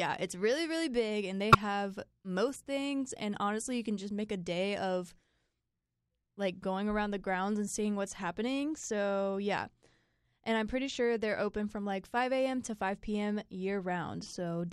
yeah, it's really, really big, and they have most things. And honestly, you can just make a day of like going around the grounds and seeing what's happening. So, yeah. And I'm pretty sure they're open from like 5 a.m. to 5 p.m. year round. So,